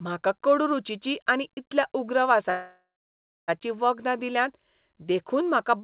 म्हाका कडू रूचीचीं आनी इतल्या उग्र वासाचीं वखदां दिल्यांत देखून म्हाका